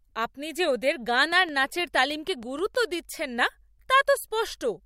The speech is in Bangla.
আপনি যে ওদের গান আর নাচের তালিমকে গুরুত্ব দিচ্ছেন না, তা তো স্পষ্ট!